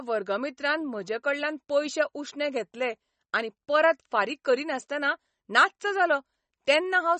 वर्गमित्रान म्हजेकडल्यान पयशे उश्णे घेतले आनी परत फारीक करीनासतना नाच्च जालो तेन्ना हांव